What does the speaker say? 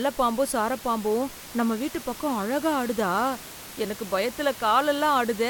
பாம்பும் சாரப் பாம்பும் நம்ம வீட்டுப் பக்கம் அழகா ஆடுதா, எனக்கு பயத்துல காலெல்லாம் ஆடுதே.